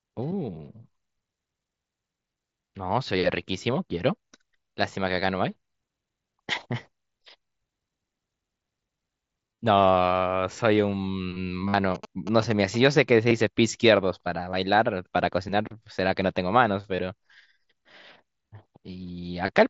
uh. No, se oye riquísimo, quiero. Lástima que acá no hay. No, soy un mano. No sé, mira, si yo sé que se dice pie izquierdos para bailar, para cocinar, será que no tengo manos, pero. Y acá el